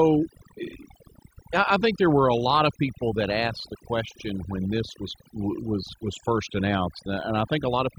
So eh, I think there were a lot of people that asked the question when this was was was first announced, and I think a lot of